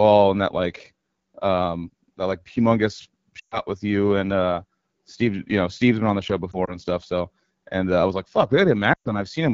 all and that like um that like humongous shot with you and uh Steve. You know, Steve's been on the show before and stuff, so and uh, I was like, fuck, we gotta get Max on. I've seen him